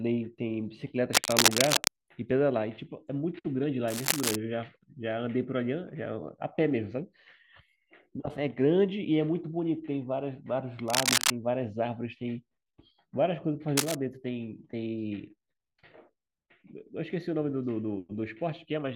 tem, tem bicicletas para alugar e pedalar. E, tipo, é muito grande lá, é muito grande. Eu já, já andei por ali, já, a pé mesmo, sabe? Nossa, é grande e é muito bonito. Tem várias, vários lagos, tem várias árvores, tem várias coisas para fazer lá dentro. Tem, tem... Eu esqueci o nome do, do, do, do esporte que é, mas